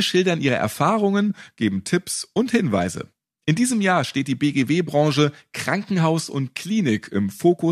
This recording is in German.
schildern ihre Erfahrungen, geben Tipps und Hinweise. In diesem Jahr steht die BGW-Branche Krankenhaus und Klinik im Fokus